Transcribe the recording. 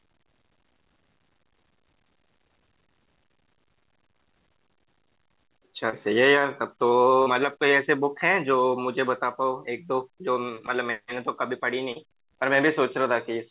अच्छा सही है यार तब तो मतलब कोई ऐसे बुक हैं जो मुझे बता पाओ एक दो जो मतलब मैंने तो कभी पढ़ी नहीं पर मैं भी सोच रहा था कि